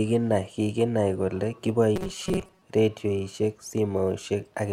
kikenai kikenai kole kipoishe ,redioishek, simoshek ak